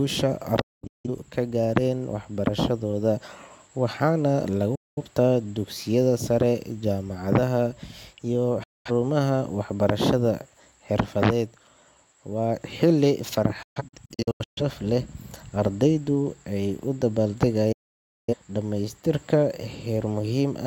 guusha ardaydu ka gaareen waxbarashadooda, waxaana lagu qabtaa dugsiyada sare, jaamacadaha iyo xarumaha waxbarashada xirfadeed. Waa xilli farxad iyo sharaf leh oo ardaydu ay u dabaaldegayaan dhamaystirka heer muhiim